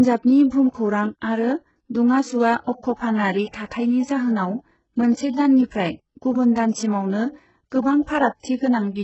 पान्जाबनि भुमखौरां आरो दुङा सुवा अक्षफानारि थाथायनि जाहोनाव मोनसे दाननिफ्राय गुबुन दानसिमावनो गोबां फारागथि गोनां